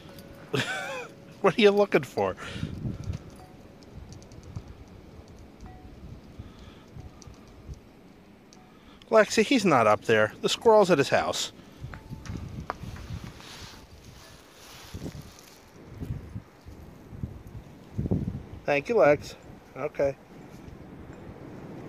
what are you looking for? Lexi, he's not up there. The squirrel's at his house. Thank you, Lex. Okay.